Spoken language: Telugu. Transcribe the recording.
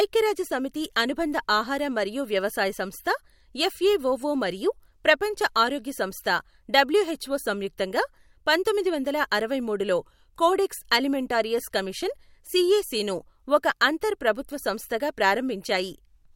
ఐక్యరాజ్య సమితి అనుబంధ ఆహార మరియు వ్యవసాయ సంస్థ ఎఫ్ఎఓఓ మరియు ప్రపంచ ఆరోగ్య సంస్థ డబ్ల్యూహెచ్ఓ సంయుక్తంగా పంతొమ్మిది వందల అరవై మూడులో కోడెక్స్ అలిమెంటారియస్ కమిషన్ సిఎసి ను ఒక అంతర్ ప్రభుత్వ సంస్థగా ప్రారంభించాయి.